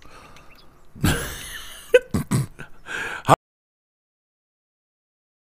how